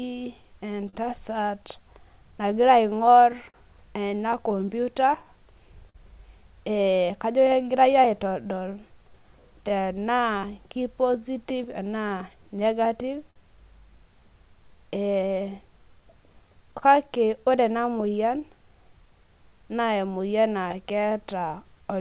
endasat nagira aing'or ena kompuita kajo kegirai aitol tenaa kipositiv enaa kinengativ, naa ore enamoyian naa keeta